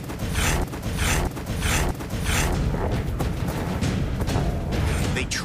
They